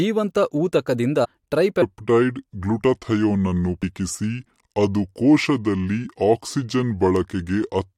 ಜೀವಂತ ಊತಕದಿಂದ ಟ್ರೈಪೆಪ್ಟೈಡ್ ಗ್ಲುಟಥಯೋನನ್ನು ಪ್ರತ್ಯೇಕಿಸಿ ಅದು ಕೋಶದಲ್ಲಿ ಆಕ್ಸಿಜನ್ ಬಳಕೆಗೆ